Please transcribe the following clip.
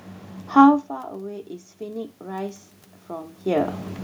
how far away is Phoenix Rise from here